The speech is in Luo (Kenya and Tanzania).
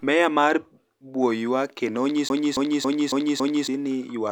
Meya mar Bouake noniyiso nii